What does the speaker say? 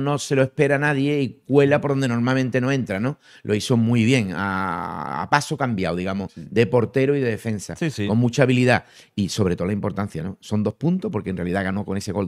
no se lo espera nadie y cuela mm. por donde normalmente no entra, ¿no? Lo hizo muy bien, a, paso cambiado, digamos, de portero y de defensa, con mucha habilidad y sobre todo la importancia, ¿no? Son dos puntos, porque en realidad ganó con ese gol